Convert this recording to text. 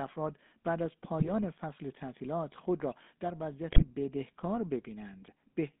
افراد بعد از پایان فصل تعطیلات خود را در وضعیت بدهکار ببینند